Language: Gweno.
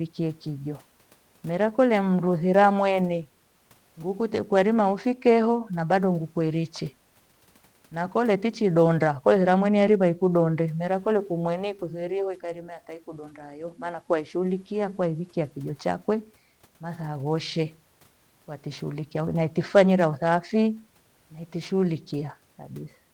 kijo. Mera kole amndu thiramweni ngukute kwerima ufikieho na bado nguku eriche. Na kole tichidonda kolethiramweni alivo ikudonde. Mera kole kumweni kuthoiriwe wekarima ya tai kudongayo. Maana kwaishughulikia kwaiwikiwa kijo chakwe mathaa voshe watishughulikia, unatiufanyira uthafi netishughulikia kabitha